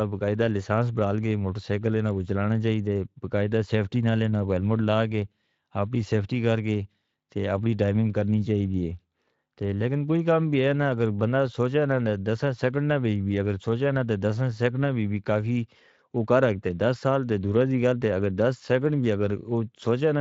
بقاعدہ لسانس برال کے موٹر سائیکل اینوں کو چلانا چاہیے تھے، بقاعدہ سیفٹی نہ لینا، ہلمٹ لگا کے، اپنی سیفٹی کر کے، تے اپنی ڈرائیونگ کرنی چاہیے تھے۔ لیکن کوئی کام بھی ہے نا، اگر بندہ سوچا نا، دس سیکنڈ نا، اگر سوچا نا، تے دس سیکنڈ نا بھی کافی اوکار آگئے، دس سال دے دورہ دی گال تے اگر دس سیکنڈ